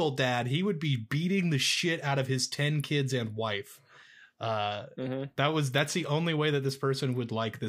dad, he would be beating the shit out of his ten kids and wife. Uh, mm-hmm. that was that's the only way that this person would like